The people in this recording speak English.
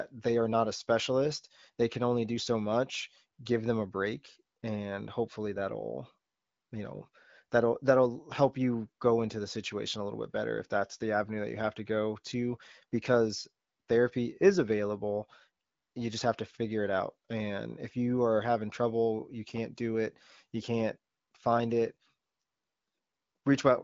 they are not a specialist. They can only do so much. Give them a break, and hopefully that'll, you know, that'll that'll help you go into the situation a little bit better if that's the avenue that you have to go to because therapy is available you just have to figure it out and if you are having trouble you can't do it you can't find it reach out